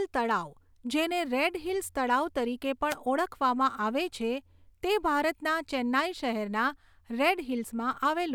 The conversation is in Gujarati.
તળાવ, જેને રેડ હિલ્સ તળાવ તરીકે પણ ઓળખવામાં આવે છે, તે ભારતના ચેન્નાઈ શહેરના રેડ હિલ્સમાં આવેલું